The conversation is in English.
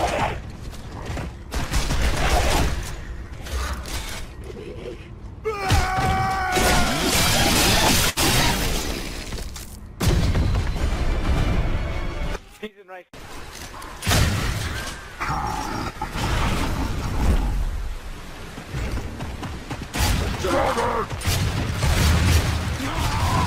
Season right. Cover!